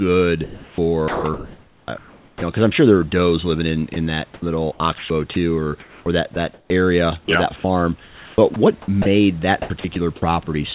good for uh, you know because I'm sure there are does living in in that little oxbow too or or that that area yeah. or that farm but what made that particular property